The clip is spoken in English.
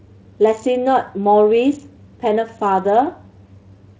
Lancelot Maurice Pennefather